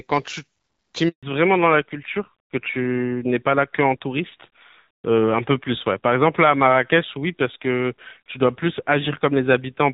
quand tu t'immisces vraiment dans la culture, que tu n'es pas là que en touriste. Euh, un peu plus, ouais. Par exemple, là, à Marrakech, oui, parce que tu dois plus agir comme les habitants.